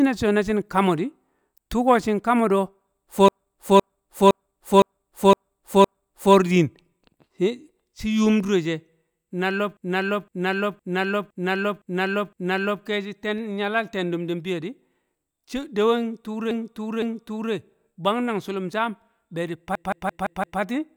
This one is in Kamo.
na shin kami di, tuko shin kama do, foor din- shi yuum dure she, na lob keshi ten- nyo lal tendun din biyo di dewen tuure bwang naa shulum sham be di fati